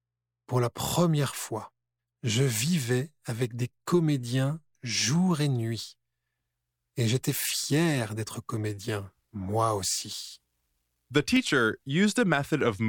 Pour la première fois, je vivais avec des comédiens jour et nuit. Et j'étais fier d'être comédien. Moi aussi. The teacher used a method of